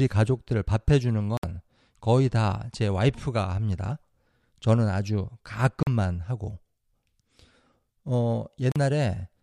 가족들 을 밥해주는 건 거의 다 제 와이프가 합니다. 저는 아주 가끔만 하고. 어, 옛날에